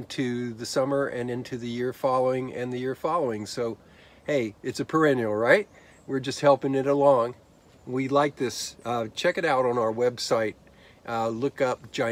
into the summer and into the year following and the year following. So hey, it's a perennial, right? We're just helping it along. We like this. Uh, check it out on our website. Uh, look up